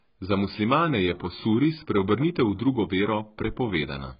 Za muslimane je po Suri spreobrnitev v drugo vero prepovedana.